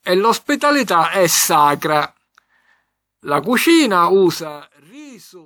e l’ospitalità è sacra. La cucina usa risu,